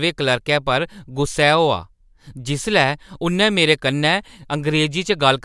क्लर्कै पर गुस्सै होआ जिसलै उʼन्नै मेरे कन्नै अंग्रेज़ी च गल्ल